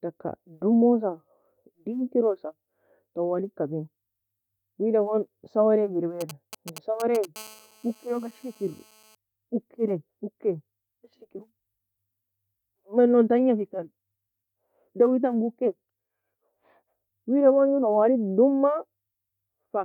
taka dumosa deakirusa tawali kabien Wida gon sawere ga eirber. Sawere uoki logi ashiri ker okei. Ashri ker okere okei man non tanga fe kanDaui tang oke. Wida gon twali duma fa